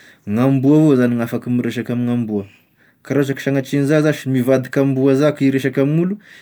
gn'amboa avao zany gn'afaky miresaka amign'amboa, ka raha zaky sagnatria agn'iza zash mivadiky amboa za ke hiresaka amin'olo,